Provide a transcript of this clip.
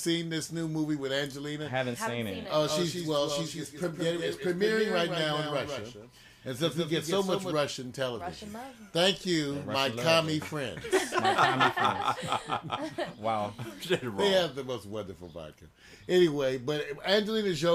seen this new movie with Angelina? I haven't, haven't seen, seen, it. Oh, she's well, she's it's, it's premiering right now in Russia. And since we get so much Russian television, Russian thank you, yeah, my commie friends. my commie friends. wow. They have the most wonderful vodka. Anyway, but Angelina